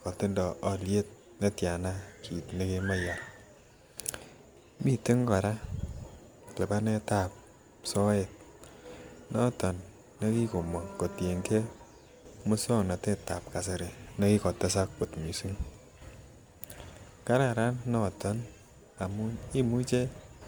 Tiana kit nekemache ial, miten kora libanetab soet , noton nekikomang kotienge musuaknotetab kasari. Negikotesak kot missing. Kararan noton amuun imuche